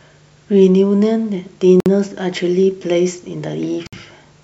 reunion dinners actually place in the eve